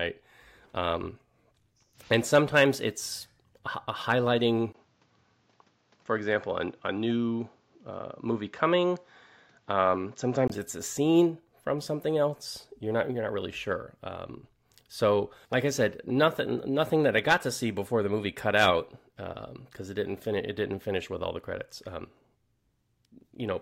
right? Um, and sometimes it's highlighting, for example, a new uh, movie coming. Um, sometimes it's a scene from something else. You're not you're not really sure. Um, so, like I said, nothing nothing that I got to see before the movie cut out because um, it didn't finish it didn't finish with all the credits. Um, you know,